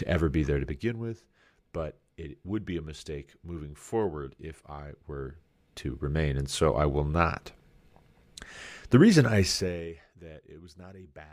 to ever be there to begin with, but it would be a mistake moving forward if I were to remain. And so I will not. The reason I say that it was not a bad